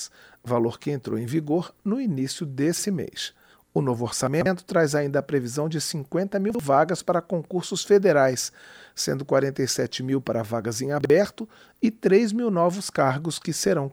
valor que entrou em vigor no início desse mês. O novo orçamento traz ainda a previsão de 50 mil vagas para concursos federais, sendo 47 mil para vagas em aberto e 3 mil novos cargos que serão